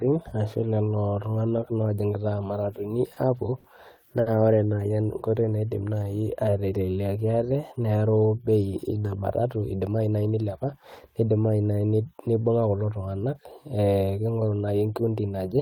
ashu lelo tung'anak lojing'ita matatuni apuo, na ore nai enkoitoi naidim nai aiteleliaki ate, neeru duo bei ina matatu idimayu nai nilepa, nidimayu nai nibung'a kulo tung'anak, ning'oru nai ekundi naje,